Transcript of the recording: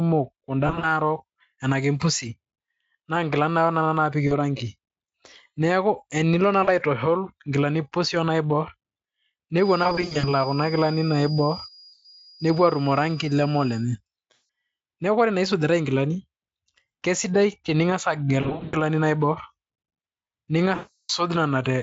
kumok, kuda naarok ena kempusi, naa nkilani naa nena napiki oranki. Neeku tenilo naa aitushul nkilani pusi wo naiborr, nepuo naa apuo ainyal kuna kilanik naibor, nepuo atum aranki leme olenye. Neeku ore naa isujitai nkilani , keisidai tening'as agelu inkilani naibor, ning'as aisuj nena